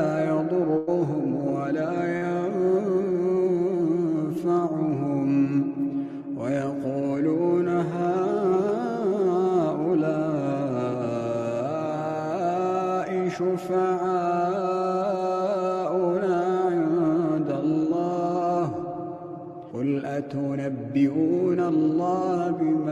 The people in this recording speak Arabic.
لا يضرهم ولا ينفعهم ويقولون هؤلاء شفعاؤنا عند الله قل أتنبئون الله بما